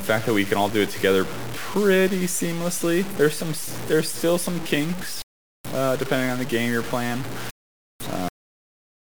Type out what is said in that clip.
fact that we can all do it together pretty seamlessly. There's some there's still some kinks uh, depending on the game you're playing. Um,